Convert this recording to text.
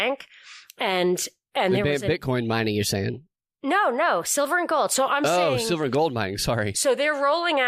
Bank and and there was a, Bitcoin mining. You're saying no, no, silver and gold. So I'm oh, saying silver and gold mining. Sorry. So they're rolling